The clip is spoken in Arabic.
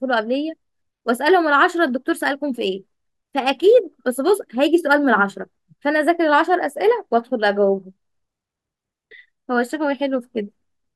يدخلوا قبليه واسالهم العشرة الدكتور سالكم في ايه فاكيد بس بص هيجي سؤال من العشرة فانا اذاكر العشر اسئله وادخل اجاوبه هو الشفوي حلو في كده